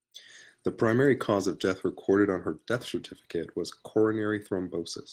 The primary cause of death recorded on her death certificate was coronary thrombosis.